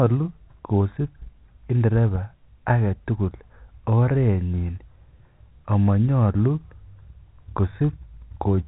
nyolu jkosib ndereba aketukul orenyin amanyolu kosib